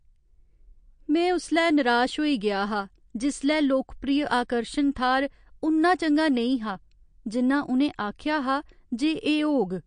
में उसलै नराश होई गेआ हा जिसलै लोकप्रिय आकर्शन थाह्र उन्ना चंगा नेईं हा जिन्ना उ'नें आखेआ हा जे एह् होग।